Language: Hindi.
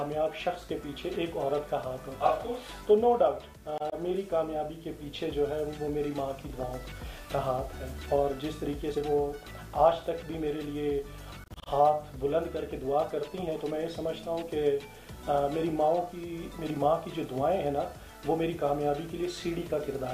कामयाब शख्स के पीछे एक औरत का हाथ है तो नो डाउट मेरी कामयाबी के पीछे जो है वो मेरी माँ की दुआओं का हाथ है और जिस तरीके से वो आज तक भी मेरे लिए हाथ बुलंद करके दुआ करती हैं तो मैं ये समझता हूँ कि मेरी माओ की मेरी माँ की जो दुआएं हैं ना वो मेरी कामयाबी के लिए सीढ़ी का किरदार